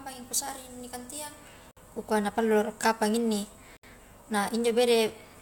hambangi kusaring nikantiang kukua napallu loro kapang inni, nah injo bede